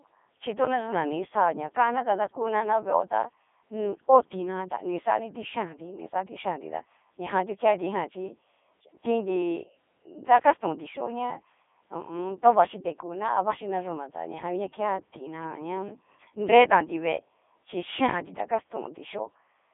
chitoña yuna ni kixa ña kanna kadakunana veeo tá ho tinajan ta ni kixaniti yianti ni kixati yianti tá ñajan tu kea kiti ján chi tinti da kastonti xhio ña ho o on. to vachi ti kuna a vachi nayuna tá ñajan huña kea tina jan ña nretanti vee chi yeanti ta kastonti yio.